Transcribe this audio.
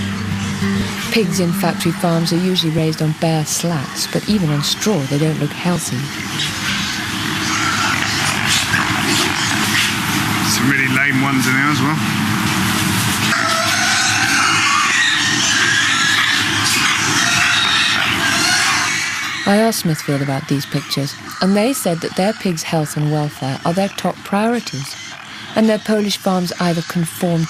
Pigs in factory farms are usually raised on bare slats, but even on straw they don't look healthy. Some really lame ones in there as well. I asked Smithfield about these pictures, and they said that their pigs' health and welfare are their top priorities, and their Polish farms either conform